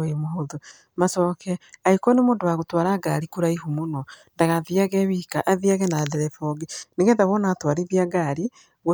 wĩ mũhũthũ. Macoke agĩkorwo nĩ mũndũ wa gũtwara ngari kũraihu mũno ndagathiage e wika, athiage na ndereba ũngĩ, nĩgetha wona atwarithia ngari,